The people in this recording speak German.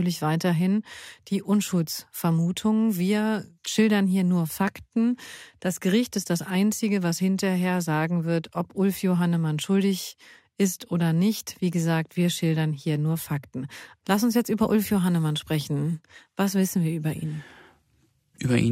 weiterhin die Unschuldsvermutung. Wir schildern hier nur Fakten. Das Gericht ist das Einzige, was hinterher sagen wird, ob Ulf Johannemann schuldig ist oder nicht. Wie gesagt, wir schildern hier nur Fakten. Lass uns jetzt über Ulf Johannemann sprechen. Was wissen wir über ihn? Über ihn